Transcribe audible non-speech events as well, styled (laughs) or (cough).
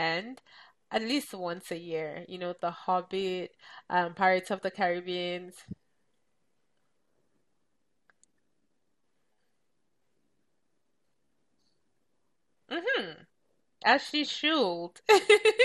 end. At least once a year, you know, The Hobbit, um, Pirates of the Caribbean. Mm-hmm. As she should. (laughs)